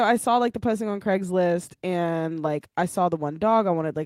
I saw like the posting on Craigslist, and like I saw the one dog I wanted. Like